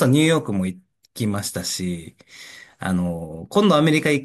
そニューヨークも行きましたし、あの、今度アメリカ行